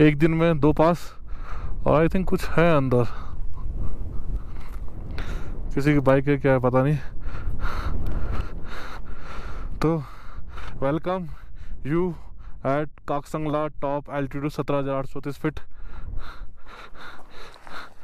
एक दिन में दो पास और आई थिंक कुछ है अंदर किसी की बाइक है क्या है पता नहीं तो welcome you at Kaksangla top altitude सत्रह हज़ार आठ सौ तीस फिट